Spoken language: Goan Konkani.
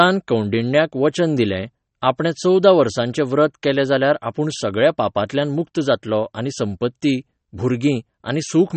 कौंडिण्याक वचन दिलें, आपणे चवदा वर्सांचें व्रत केलें जाल्यार आपूण सगळ्या पापांतल्यान मुक्त जातलों आनी संपत्ती, भुरगीं आनी सूख